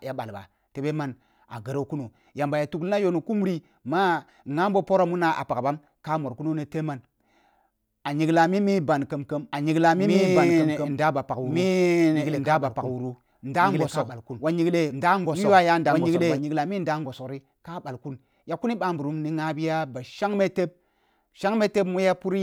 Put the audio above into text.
ya ɓal ba tebe man ah gharo kuno yanba ya tuglina yoh won ku muri ma nghan bo phoro muna a pag bam ka mor kuno ni teh man a nyinta mimi ban kam-kam mi nda ba pag wuru nyingle ka ɓal nda ngosok ri wa nyingla ni yo aya ngosok ri ka ɓal kum yak kun ɓa nburum ngha biya ba shangne teh – shangme teb mu ya puri